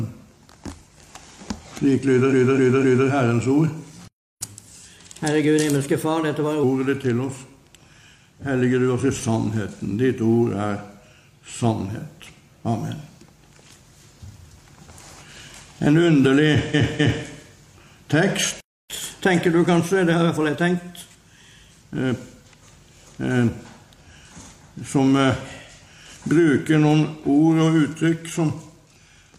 Slik lyder Herrens ord. Herre Gud, himmelske Far, dette var ordet ditt til oss. Hellige du oss i sannheten. Ditt ord er sannhet. Amen. En underlig tekst, tenker du kanskje. Det har i hvert fall jeg tenkt. Eh, eh, som eh, bruker noen ord og uttrykk som